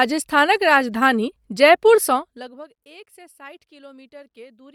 राजस्थानक राजधानी जयपुरसँ लगभग एक सए साठि किलोमीटर के दूरी